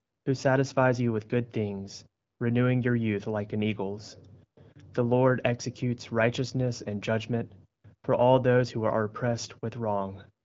who satisfies you with good things, renewing your youth like an eagle's. The Lord executes righteousness and judgment for all those who are oppressed with wrong.